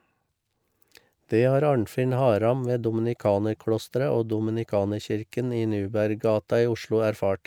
Det har Arnfinn Haram ved dominikanerklosteret og dominikanerkirken i Neuberggata i Oslo erfart.